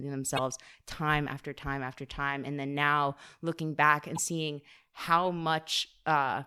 themselves time after time after time. And then now looking back and seeing how much uh,